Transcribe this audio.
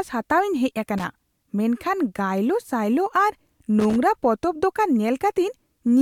ᱦᱟᱛᱟᱣᱤᱧ ᱦᱮᱡ ᱟᱠᱟᱱᱟ ᱢᱮᱱᱠᱷᱟᱱ ᱜᱟᱭᱞᱳ ᱥᱟᱭᱞᱳ ᱟᱨ ᱱᱳᱝᱨᱟ ᱯᱚᱛᱚᱵ ᱫᱚᱠᱟᱱ ᱧᱮᱞ ᱠᱟᱛᱮᱧ